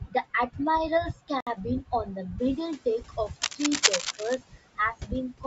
The admiral's cabin on the middle deck of three-deckers has been